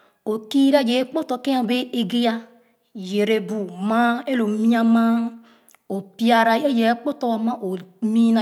o kira ye kpo tɔ ken abee aghɛa yene bu maa e lo mua maa o piera ye akpo tɔ o mii naa